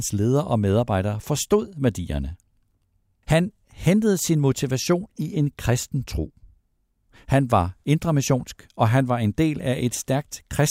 hans ledere og medarbejdere forstod værdierne. Han hentede sin motivation i en kristen tro. Han var intramissionsk, og han var en del af et stærkt